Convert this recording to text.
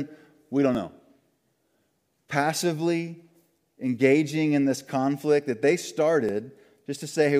We don't know. Passively engaging in this conflict that they started just to say, hey,